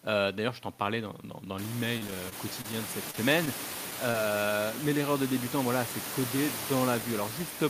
euh, d'ailleurs, je t'en parlais dans, l'email euh, quotidien de cette semaine. Euh, mais l'erreur de débutant, voilà, c'est de coder dans la vue. Alors